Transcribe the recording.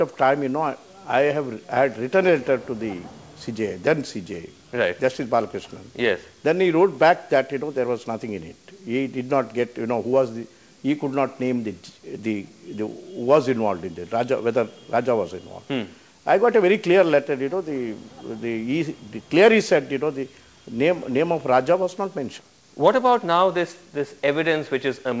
of time, you know, I, I have I had written a letter to the CJ, then CJ, Right. Justice Balakrishnan. Yes. Then he wrote back that, you know, there was nothing in it. He did not get, you know, who was the, he could not name the, the, the was involved in it, Raja, whether Raja was involved. Hmm. I got a very clear letter, you know, the, the, the clear he said, you know, the name, name of Raja was not mentioned. What about now this, this evidence which is